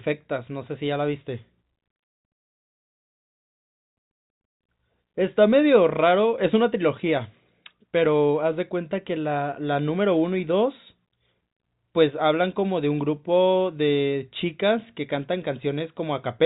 Perfectas, no sé si ya la viste. Está medio raro, es una trilogía, pero haz de cuenta que la, la número uno y dos, pues hablan como de un grupo de chicas que cantan canciones como a